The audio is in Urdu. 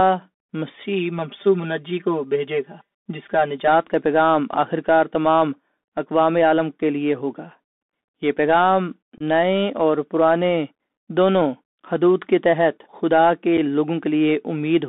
مسیح ممسو منجی کو بھیجے گا جس کا نجات کا پیغام آخرکار تمام اقوام عالم کے لیے ہوگا یہ پیغام نئے اور پرانے دونوں حدود کے تحت خدا کے لوگوں کے لیے امید